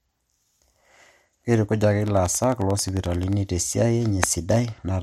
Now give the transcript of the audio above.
Keitukujaki ilaasak loosipitalini tesiai enye sidai